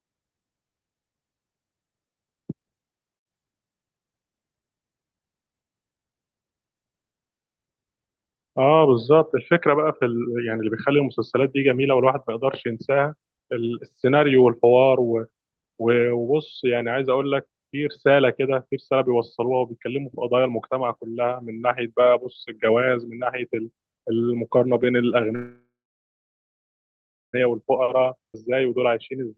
اه بالظبط الفكره بقى في ال... يعني اللي بيخلي المسلسلات دي جميله والواحد ما يقدرش ينساها ال- السيناريو والحوار و... و- وبص يعني عايز اقول لك في رساله كده في رساله بيوصلوها وبيتكلموا في قضايا المجتمع كلها من ناحيه بقى بص الجواز من ناحيه ال- المقارنه بين الاغنياء والفقراء ازاي ودول عايشين